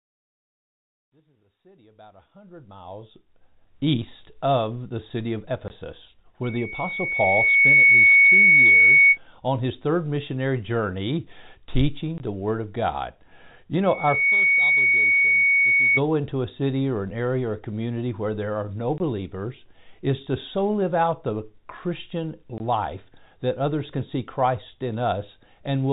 This is a city about 100 miles east of the city of Ephesus, where the Apostle Paul spent at least two years on his third missionary journey teaching the Word of God. You know, our first obligation, if we go into a city or an area or a community where there are no believers, is to so live out the Christian life that others can see Christ in us and will